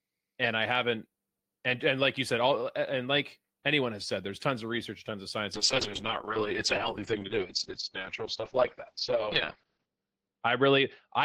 And I haven't and and like you said, all and like anyone has said, there's tons of research, tons of science that says there's not really it's a healthy thing to do. It's it's natural stuff like that. So yeah. I really